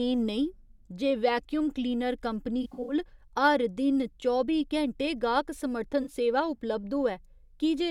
जकीन नेईं जे वैक्यूम क्लीनर कंपनी कोल हर दिन चौबी घैंटे गाह्क समर्थन सेवा उपलब्ध होऐ की जे